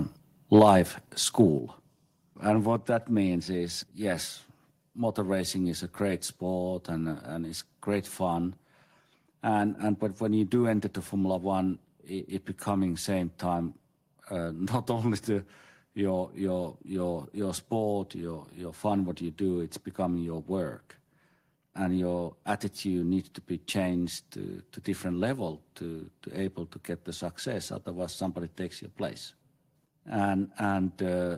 life school and what that means is, yes, motor racing is a great sport and and it's great fun. And and but when you do enter to Formula One, it, it becoming same time uh, not only the your your your your sport, your your fun, what you do, it's becoming your work, and your attitude needs to be changed to to different level to to able to get the success. Otherwise, somebody takes your place, and and. Uh,